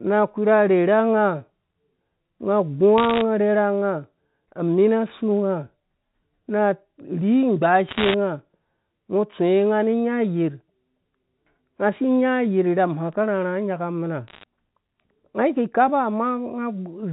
na furha rherha nga nga agua arherha nga amina su nga na rhi igbashe nga agua arherha nga tsuwe nga amina su nga na rhi igbashe nga ngo tsuwe nga ni inya ayerh nga asi nya ayerh irham ha ka rharha ni nyaka menha nga kikhaba amma nga